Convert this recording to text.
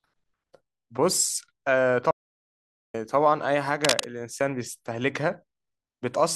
بص آه طبعا طبعا اي حاجة الانسان بيستهلكها بتأثر